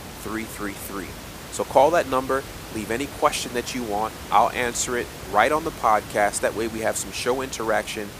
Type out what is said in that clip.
4333. So, call that number. Leave any question that you want. I'll answer it right on the podcast. That way, we have some show interaction,